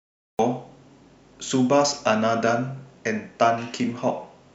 Khor Subhas Anandan and Tan Kheam Hock